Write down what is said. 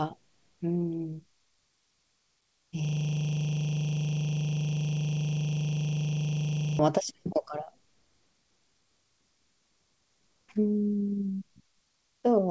は。うん。えも私の方から。うん